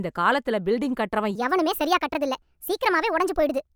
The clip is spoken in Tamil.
இந்த காலத்தில் பில்டிங் கட்டுறவன் எவனுமே சரி கட்றது இல்லை, சீக்கிரமாவே உடைஞ்சு போயிடுது.